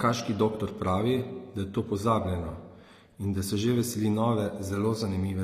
dirkaški doktor pravi, da je to pozabljeno in da se že veseli nove, zelo zanimive